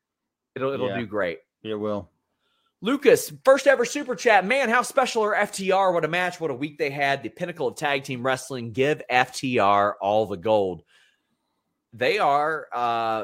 It'll it'll yeah. do great. It will. Lucas, first ever super chat. Man, how special are FTR? What a match. What a week they had. The pinnacle of tag team wrestling. Give FTR all the gold. They are uh,